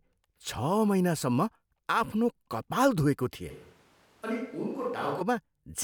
छ महिनासम्म आफ्नो कपाल धुएको थिएन अनि उनको टाउकोमा